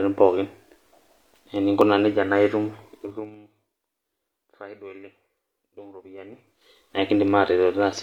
pookin na itum faida oleng na elidim ataret taasa